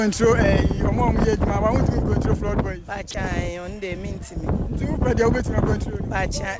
control ɔma ɔm yɛ adwuma ba wotumi control flood boys paakya ɔno eh, deɛ mentimi nti wopɛ deɛ wobɛtumi control. paakya